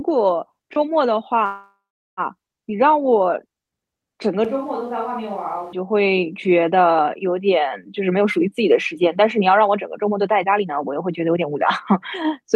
果周末的话，你让我整个周末都在外面玩儿，我就会觉得有点就是没有属于自己的时间。但是你要让我整个周末都待在家里呢，我又会觉得有点无聊，所